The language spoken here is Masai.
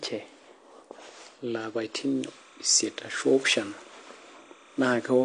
ninche ilapatin isiet ashu oopishana, naa ekeok